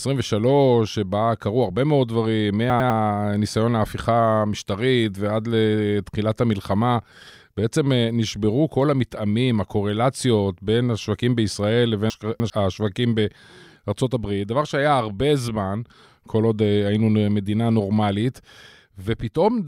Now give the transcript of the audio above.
2023, שבה קרו הרבה מאוד דברים, מהניסיון להפיכה המשטרית ועד לתחילת המלחמה, בעצם אה, נשברו כל המתאמים, הקורלציות בין השווקים בישראל לבין השווקים ארה"ב, דבר שהיה הרבה זמן, כל עוד אה, היינו מדינה נורמלית, ופתאום